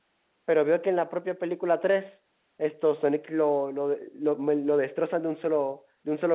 pero veo que en la propia película 3 esto Sonic lo, lo, de- lo, me- lo destrozan de un solo, de un solo